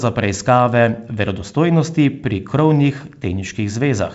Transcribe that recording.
za preiskave verodostojnosti pri krovnih teniških zvezah.